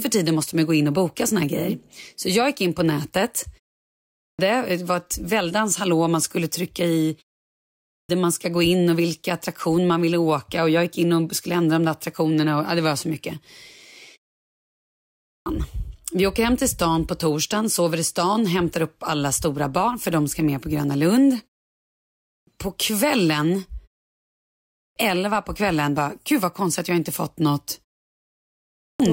för tiden måste man gå in och boka såna här grejer. Så jag gick in på nätet, bokade. Det var ett väldans hallå. Man skulle trycka i man ska gå in och vilka attraktioner man ville åka. Och Jag gick in och skulle ändra de där attraktionerna. Och, ja, det var så mycket. Vi åker hem till stan på torsdagen, sover i stan, hämtar upp alla stora barn för de ska med på Gröna Lund. på kvällen, elva på kvällen, bara gud vad konstigt att jag inte fått något